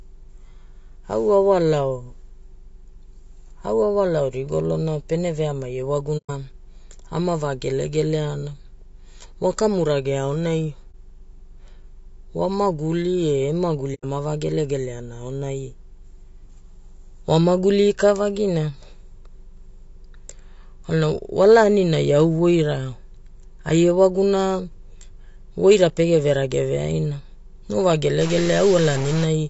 Au a walao rigolona pene veamai ewaguna ama va gelegele ana, wa kamu rage aonai, wa maguli e e maguli ama va gelegeleana aonai wa maguli ika vagina kwalana wa laaninai au voira ai ewaguna voira pege ve rage veaina. No va gelegele au wa laanina